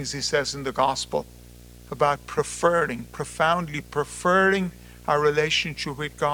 he says in the gospel about preferring, profoundly preferring our relationship with God